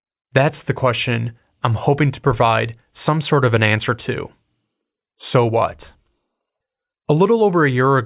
That's the question I'm hoping to provide some sort of an answer to. So what? A little over a year